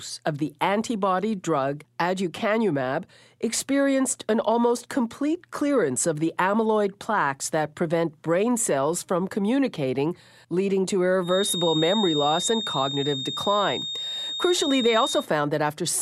of the antibody drug aducanumab experienced an almost complete clearance of the amyloid plaques that prevent brain cells from communicating, leading to irreversible memory loss and cognitive decline. Crucially, they also found that after